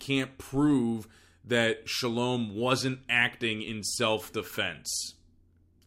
can't prove that Shalom wasn't acting in self defense.